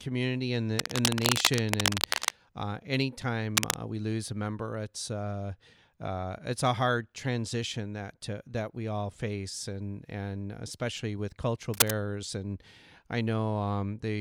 community, and the and the nation. And uh, anytime uh, we lose a member, it's uh, uh, it's a hard transition that that we all face, and and especially with cultural bearers. And I know um, they